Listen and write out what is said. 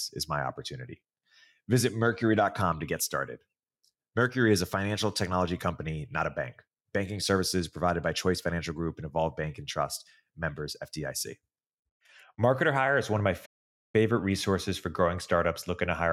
is my opportunity. Visit mercury.com to get started. Mercury is a financial technology company, not a bank. Banking services provided by Choice Financial Group and Evolve Bank and Trust members FDIC. Marketer Hire is one of my favorite resources for growing startups looking to hire